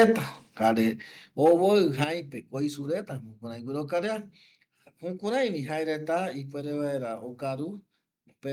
reta jare ovoƚ jaipeko oisu reta jukurai guƚrokarea jukuraivi jaereta ipuere vaera okaru mopeti